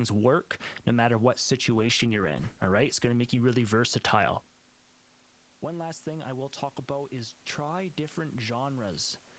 work no matter what situation you're in. All right? It's going to make you really versatile. One last thing I will talk about is try different genres.